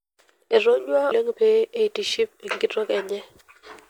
Etonyuaa oleng pee eitiship enkitok enye.